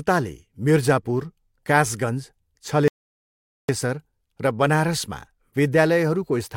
सफलताले मिर्जापुर, कासगन्ज, छलेसर र बनारसमा विद्यालयहरूको